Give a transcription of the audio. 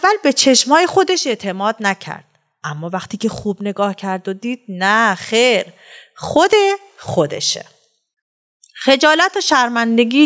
به چشمای خودش اعتماد نکرد اما وقتی که خوب نگاه کرد و دید نه خیر خود خودشه خجالت و شرمندگی